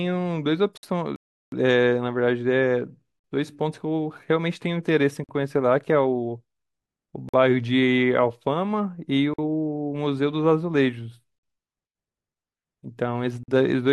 tenho duas opções, é, na verdade, é, dois pontos que eu realmente tenho interesse em conhecer lá, que é o, o bairro de Alfama e o Museu dos Azulejos. Então, esses, da- esses dois